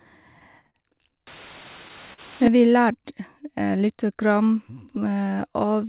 Men vi lært lite grann, og